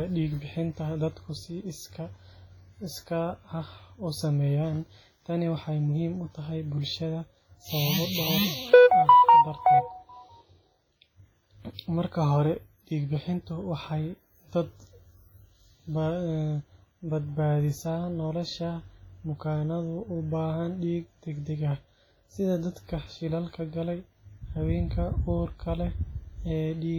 dhiig-bixinta dadku si iskaa ah u sameeyaan. Tani waxay muhiim u tahay bulshada sababo dhowr ah dartood. Marka hore, dhiig-bixintu waxay badbaadisaa nolosha bukaannada u baahan dhiig degdeg ah, sida dadka shilalka galay, haweenka uurka leh ee